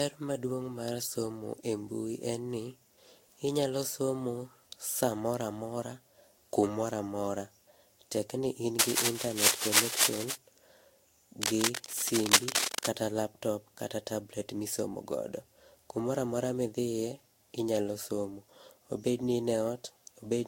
maduong' mar somo e mbui en ni, inyalo somo samoro amora, kumoro amora, tekni in gi internate connection gi simbi ,kata laptop kata tablet misomo godo. Kumoro amora midhiye, inyalo somo. Obed ni in eot, obed